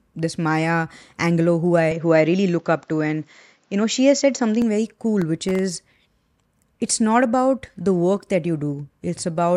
this maya angelo who i who i really look up to and you know she has said something very cool which is it's not about the work that you do it's about